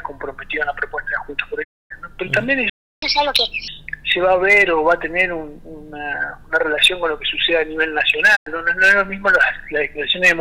comprometidos en la propuesta de Juntos por el Pero mm. también eso es algo que se va a ver o va a tener una, relación con lo que sucede a nivel nacional. No, es lo mismo las, declaraciones de